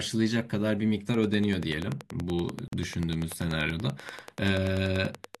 karşılayacak kadar bir miktar ödeniyor diyelim bu düşündüğümüz senaryoda. Ee,